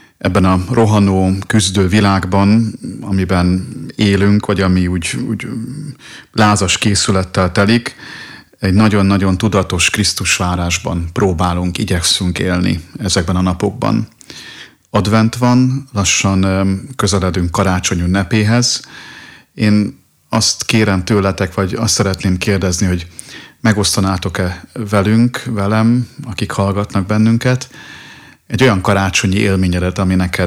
Ebben a rohanó, küzdő világban, amiben élünk, vagy ami úgy, úgy lázas készülettel telik, egy nagyon-nagyon tudatos Krisztusvárásban próbálunk, igyekszünk élni ezekben a napokban advent van, lassan közeledünk karácsony ünnepéhez. Én azt kérem tőletek, vagy azt szeretném kérdezni, hogy megosztanátok-e velünk, velem, akik hallgatnak bennünket, egy olyan karácsonyi élményedet, ami neked